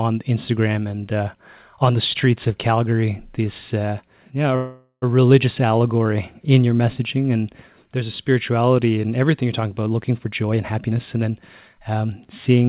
on Instagram and uh, on the streets of Calgary, this uh, yeah, a religious allegory in your messaging, and there's a spirituality in everything you're talking about, looking for joy and happiness, and then um, seeing